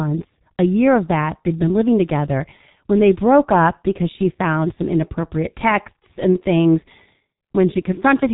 months. A year of that, they'd been living together. When they broke up because she found some inappropriate texts and things, when she confronted